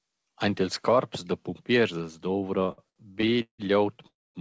Aint ils corps da pumpiers as dovra be glieud